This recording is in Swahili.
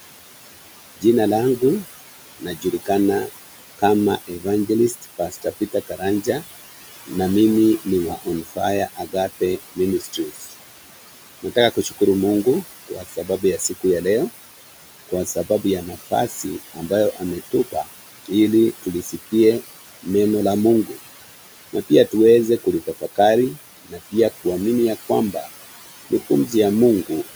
Jina langu najulikana kama Evangelist Pastor Peter Karanja na mimi ni wa On Fire Agape Ministries. Nataka kushukuru Mungu kwa sababu ya siku ya leo, kwa sababu ya nafasi ambayo ametupa ili tulisikie neno la Mungu na pia tuweze kulitafakari na pia kuamini ya kwamba ni pumzi ya Mungu